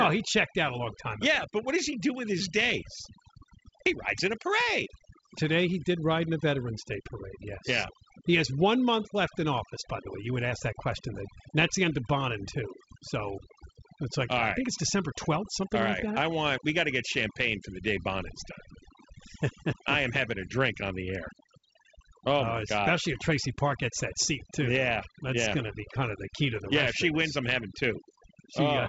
No, he checked out a long time ago. Yeah, but what does he do with his days? He rides in a parade. Today he did ride in a Veterans Day parade, yes. Yeah. He has one month left in office, by the way. You would ask that question. That, and that's the end of Bonin, too. So it's like, All I right. think it's December 12th, something All like right. that. I want, we got to get champagne for the day Bonin's done. I am having a drink on the air. Oh, uh, especially if Traci Park gets that seat too. Yeah, that's yeah. going to be kind of the key to the. Yeah, if she wins, I'm having two. She, oh, uh,